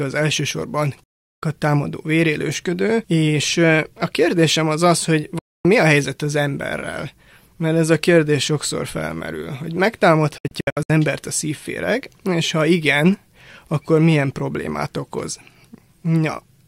az elsősorban támadó vérélősködő, és a kérdésem az az, hogy mi a helyzet az emberrel? mert ez a kérdés sokszor felmerül, hogy megtámadhatja az embert a szívféreg, és ha igen, akkor milyen problémát okoz. Ja,